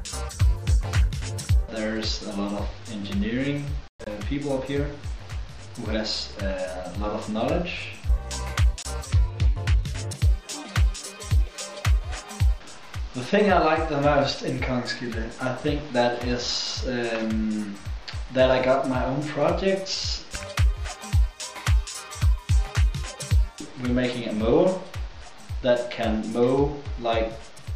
There's a lot of engineering uh, people up here who has uh, a lot of knowledge the thing I like the most in Kongskilde, I think that is um, that I got my own projects. We're making a mower that can mow like